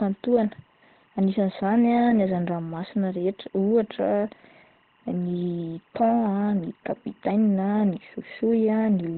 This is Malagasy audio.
fifantohana anisan'izany ah ny hazan-dranomasina rehetra ohatra ny thon, ny kapitaina, ny soisoy ah, ny